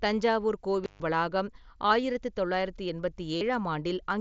தஞ்சாவூர் கோவில் வளாகம் ஆயிரத்தி தொள்ளாயிரத்தி எண்பத்தி ஏழாம் ஆண்டில்